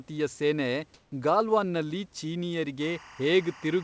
ಭಾರತೀಯ ಸೇನೆ ಗಾಲ್ವಾನ್ನಲ್ಲಿ ಚೀನೀಯರಿಗೆ ಹೇಗ್ ತಿರುಗೇಟ್